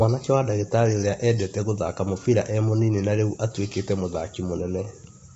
Mwanake wa dagĩtarĩ ũrĩa endete gũthaka mũbira e munini narĩu atuĩkĩte mũthaki mũnene